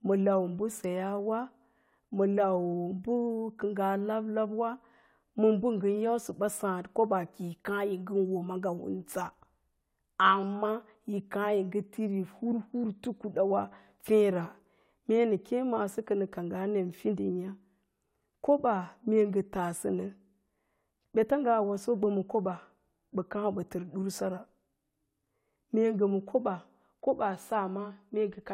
ma lau mbəseyaawa, ma lau bə kə ngaa lab lab'wa, ma mbə ngən yausəɓa sáád koɓaa ki yi káá yi ngən wo maaga hunsa amma yi káá yi ngə tiri hirhinto kuɗawa féé ra, mee nə kéé maaso kənə kangga nem finyá koɓaa mee ngə taasə nə, bets ngawaso bə ma koɓaa, ɓa kaáá bə tər ɗirsara mee ngə ma koɓaa, koɓaa sa mah mee ngə